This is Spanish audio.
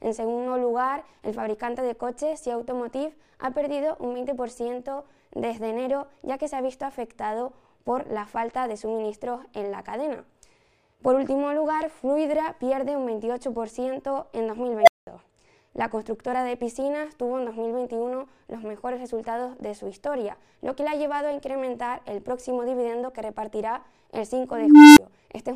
En segundo lugar, el fabricante de coches, y Automotive, ha perdido un 20% desde enero, ya que se ha visto afectado por la falta de suministros en la cadena. Por último lugar, Fluidra pierde un 28% en 2022. La constructora de piscinas tuvo en 2021 los mejores resultados de su historia, lo que la ha llevado a incrementar el próximo dividendo que repartirá el 5 julio. Este es